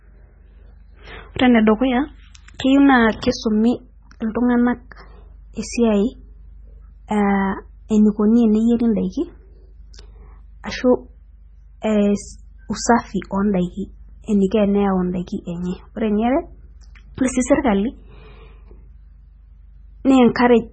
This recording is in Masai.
Ore ene dukuya naa keyieu naa kisumi, iltunganak esiai enikoni eneyieri daikini ashu, ee usafi oodaikin, eniko eneyau daikin enye. ore eniare, ore sii sirkali, ne encourage